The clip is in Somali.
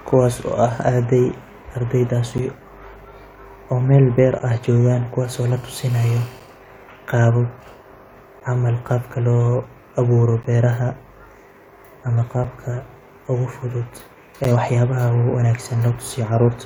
kuwaas oo ah ardeey, ardeeydaas oo meel beer ah joogan kuwaas oo latusinaayo qaabab ama qaabka loo abuuro beerta ama qabka ugu fudud ee wax yaabaha wanagsan latuso caruurta.